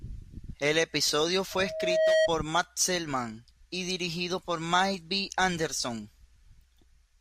El episodio fue escrito por Matt Selman y dirigido por Mike B. Anderson.